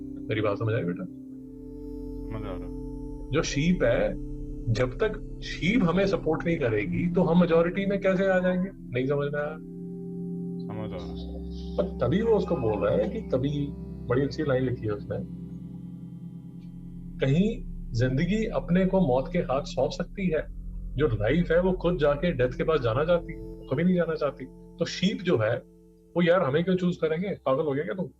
मेरी बात समझ आई बेटा जो शीप है जब तक शीप हमें सपोर्ट नहीं करेगी तो हम मेजोरिटी में कैसे आ जाएंगे नहीं समझ रहा समझ आ रहा पर तभी वो उसको बोल रहा है कि तभी बड़ी अच्छी लाइन लिखी है उसने कहीं जिंदगी अपने को मौत के हाथ सौंप सकती है जो लाइफ है वो खुद जाके डेथ के पास जाना चाहती है कभी नहीं जाना चाहती तो शीप जो है वो यार हमें क्यों चूज करेंगे पागल हो गया क्या तुम